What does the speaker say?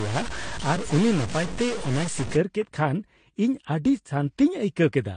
ᱠᱮᱫᱮᱭᱟ ᱟᱨ ᱩᱱᱤ ᱱᱟᱯᱟᱭᱛᱮ ᱚᱱᱟᱭ ᱥᱤᱠᱟᱹᱨ ᱠᱮᱫ ᱠᱷᱟᱱ ᱤᱧ ᱟᱹᱰᱤ ᱥᱟᱹᱱᱛᱤᱧ ᱟᱹᱭᱠᱟᱹᱣ ᱠᱮᱫᱟ ᱾